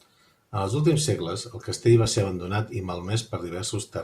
En els últims segles, el castell va ser abandonat i malmès per diversos